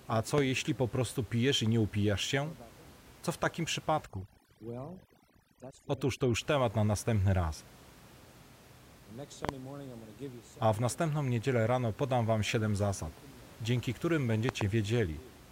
A co jeśli po prostu pijesz i nie upijasz się? Co w takim przypadku? Otóż to już temat na następny raz. A w następną niedzielę rano podam Wam siedem zasad, uh, dzięki którym będziecie wiedzieli,